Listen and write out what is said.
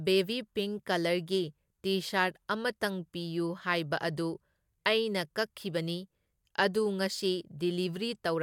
baby pink ꯀꯂꯔꯒꯤ T shirt ꯑꯃꯇꯪ ꯄꯤꯌꯨ ꯍꯥꯏꯕ ꯑꯗꯨ ꯑꯩꯅ ꯀꯛꯈꯤꯕꯅꯤ, ꯑꯗꯨ ꯉꯁꯤ ꯗꯤꯔꯤꯕ꯭ꯔꯤ